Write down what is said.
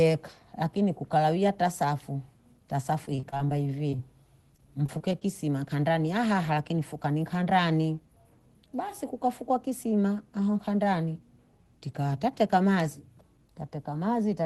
lakini kukalawia tasafu. Tasafu ikamba ivi. Mfuke kisima, kandrani. Aha, lakini fuka ni kandrani. Ba, siku kafukuwa kisima. Aho, kandrani. Tika watateka mazi. Tateka mazi,